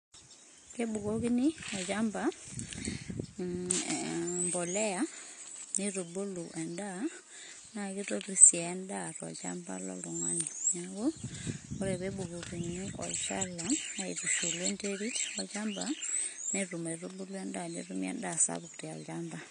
kebukokini olchambaa mmm embolea neitubulu endaa na kitopir si endaa tolchamba lontungani niaku ore tenebukokini olchala waitushul wenterit olchamba netum aitubulu enda netumi endaa sapuk tolchamba.